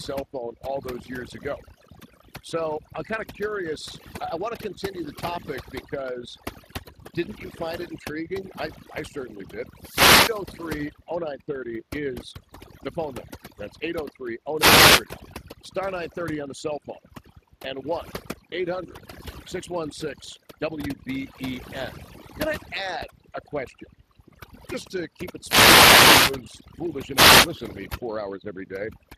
cell phone all those years ago. So I'm kind of curious. I, want to continue the topic because didn't you find it intriguing? I, I certainly did. 803 0930 is the phone number. That's 803 0930. Star 930 on the cell phone and 1 800 616 WBEN. Gonna add a question just to keep it spicy for those foolish enough to listen to me four hours every day.